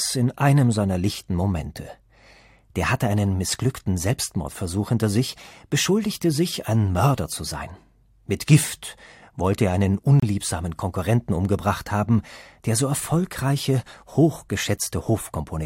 in einem seiner lichten Momente. Der hatte einen missglückten Selbstmordversuch hinter sich, beschuldigte sich, ein Mörder zu sein. Mit Gift wollte er einen unliebsamen Konkurrenten umgebracht haben, der so erfolgreiche, hochgeschätzte Hofkomponist.